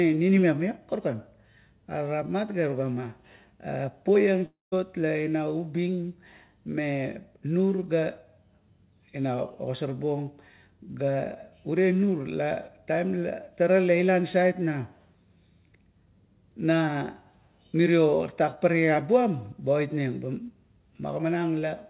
me ninimiap maiong kakukan. Are rapmat ga tuguma, poiang titot la ina ubing me nur ga ina ogosorbuong, ga ure nur la taim la tara la ila nsait na miro tatak parakiap buam, ba oitmmang, ba magimanang la